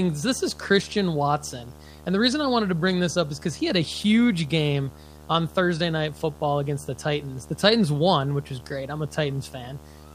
this is Christian Watson. And the reason I wanted to bring this up is because he had a huge game on Thursday night football against the Titans. The Titans won, which is great. I'm a Titans fan.